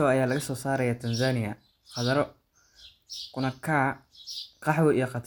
ayaa laga soo sarayaa Tanzania kaddaro, kuna kaa, qaxwo iyo